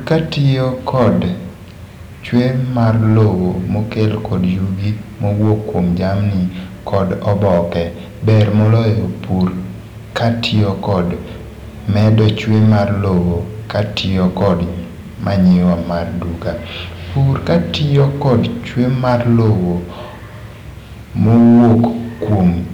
katiyo kod chwe mar lowo mokel kod yugi mowuok kuom jamni kod oboke ber moloyo pur katiyo kod medo chwe mar lowo katiyo kod manure mar duka. Pur katiyo kod chwe mar lowo mowuok kuom